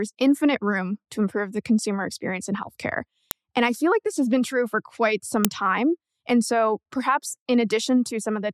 there's infinite room to improve the consumer experience in healthcare. And I feel like this has been true for quite some time. And so, perhaps in addition to some of the